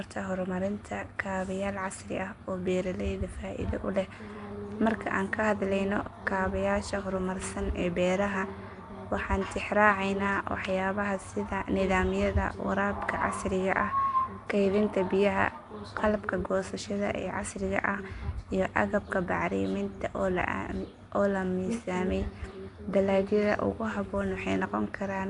horumarinta kaabayaal casri ah oo beeraleyda faa'iido u leh. Marka aan ka hadlayno kaabayaasha horumarsan ee beeraha, waxaan tixraacaynaa waxyaabaha sida nidaamyada waraabka casriga ah, kaydinta biyaha, qalabka goosashada ee casriga ah, iyo agabka bacriminta oo la miisaamay. Dalagyada ugu habboon waxay noqon karaan